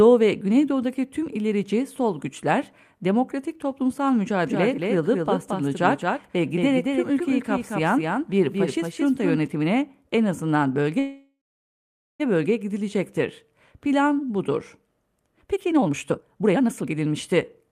Doğu ve Güneydoğu'daki tüm ilerici sol güçler, demokratik toplumsal mücadele kırılıp bastırılacak ve giderek tüm ülkeyi kapsayan bir faşist junta yönetimine en azından bölge bölge gidilecektir. Plan budur. Peki ne olmuştu? Buraya nasıl gidilmişti?